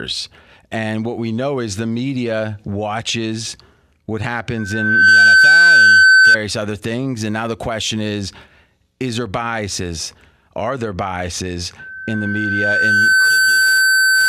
And what we know is the media watches what happens in the NFL and various other things. And now the question is is there biases? Are there biases in the media? And could this